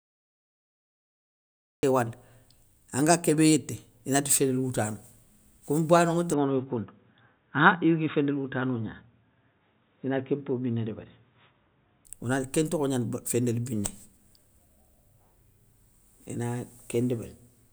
ké wala, anga kébé yété, inati félou woutano, kom bano nŋa taŋanoy koundou akhan, yirgui féndéli woutano gnani, ina kén mpo biné débéri, onari kén ntokho gnani be féndéli biné. Ina kén ndébéri.